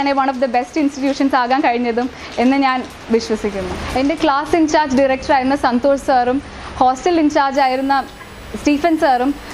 തന്നെ one of the best institutions ആകാൻ കഴിഞ്ഞതും എന്ന് ഞാൻ വിശ്വസിക്കുന്നു എൻ്റെ ക്ലാസ് ഇൻചാർജ് ഡയറക്ടറായിരുന്ന സന്തോഷ് സാറും ഹോസ്റ്റൽ ഇൻചാർജ് ആയിരുന്ന സ്റ്റീഫൻ സാറും